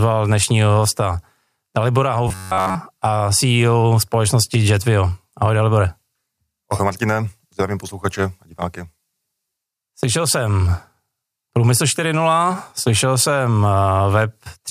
pozval dnešního hosta, Dalibora Hovka a CEO společnosti Jetvio. Ahoj Dalibore. Ahoj Martine, zdravím posluchače a diváky. Slyšel jsem Průmysl 4.0, slyšel jsem eh, web